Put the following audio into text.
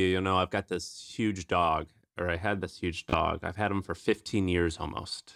you'll know I've got this huge dog, or I had this huge dog. I've had him for 15 years almost,